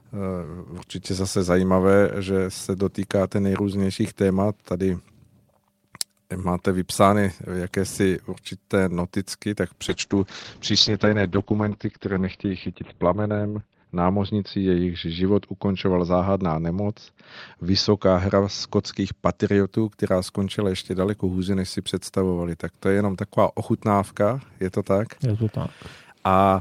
určitě zase zajímavé, že se dotýkáte nejrůznějších témat. Tady máte vypsány jakési určité noticky, tak přečtu přísně tajné dokumenty, které nechtějí chytit plamenem, námořnici, jejichž život ukončoval záhadná nemoc, vysoká hra skotských patriotů, která skončila ještě daleko hůře, než si představovali. Tak to je jenom taková ochutnávka, je to tak? Je to tak. A